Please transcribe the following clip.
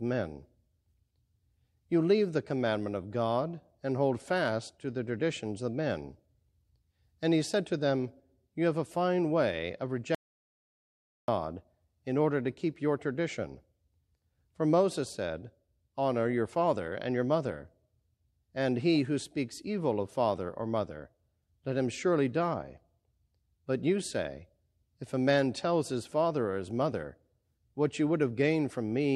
men. You leave the commandment of God and hold fast to the traditions of men. And he said to them, You have a fine way of rejecting God in order to keep your tradition. For Moses said, Honor your father and your mother. And he who speaks evil of father or mother, let him surely die. But you say, If a man tells his father or his mother, What you would have gained from me